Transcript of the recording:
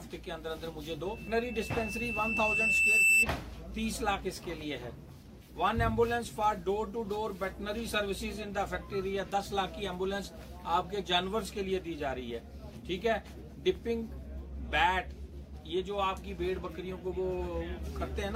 हफ्ते के अंदर अंदर मुझे दो veterinary dispensary thousand square feet तीस लाख इसके लिए है one ambulance for door to door veterinary services in the factory area दस लाख की एम्बुलेंस आपके जानवर के लिए दी जा रही है ठीक है डिपिंग बैट ये जो आपकी भेड़ बकरियों को वो करते हैं ना